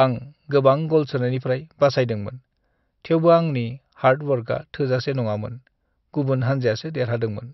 आं गोबां गल सोनायनिफ्राय बासायदोंमोन, थेवबो आंनि हार्ड वर्कआ थोजासे नङामोन, गुबुन हान्जायासो देरहादोंमोन।